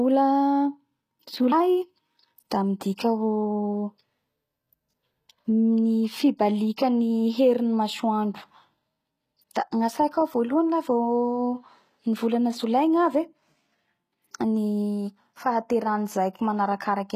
vola Jolay da midika ho fibalikany hery ny masoandro da gnatsaiko ao voalohany la vo ny volana jolay gnavy e da ny fahaterany zaiko manarakaraky